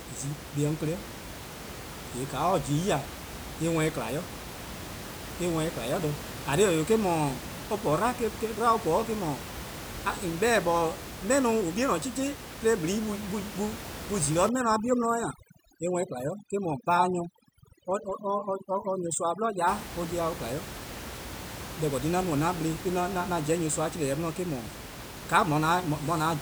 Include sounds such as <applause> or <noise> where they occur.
zi 'kpa ;o 'on 'kei', :yee' :ka or pobo-eh ya 'de eh 'worn eh :kma 'i, eh 'worn eh "kma 'i :ka, :eh :korn dhih :eh 'wee', eh-: dhu, or po 'dlan <hesitation> 'dlan or :po-eh or-: 'dhu, <hesitation> eh 'beh-dih: 'mehno: :on ;korn-a ' bie' :ne-a 'cheh 'cheh' :bli :eh'ye 'de 'mehno-a 'di :zi-dih :eh?, eh 'worn eh :kma 'i, eh 'dhu bhaan- yor <hesitation> or nyorsoa-a' 'ble yai' 'ye-eh :kma 'i. Deh :eh :korn-a dhih 'de 'an bla-ih-a 'de 'an pobo-a 'de nyorsoa-a 'chlee-deh 'di eh-: 'dhu, :ka <hesitation> :on 'ye-a